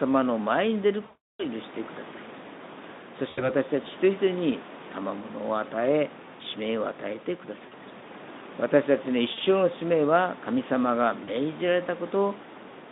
様の前に出る許してくださいました。そし私たち一人一人に賜物を与え、使命を与えてくださいました。私たちの一生の使命は神様が命じられたことを